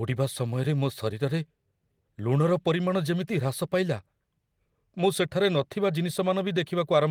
ଦୌଡ଼ିବା ସମୟରେ ମୋ ଶରୀରରେ ଲୁଣର ପରିମାଣ ଯେମିତି ହ୍ରାସ ପାଇଲା, ମୁଁ ସେଠାରେ ନଥିବା ଜିନିଷମାନ ବି ଦେଖିବାକୁ ଆରମ୍ଭ